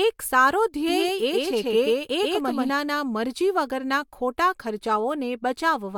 એક સારો ધ્યેય એ છે કે એક મહિનાના મરજી વગરના ખોટા ખર્ચાઓને બચાવવા.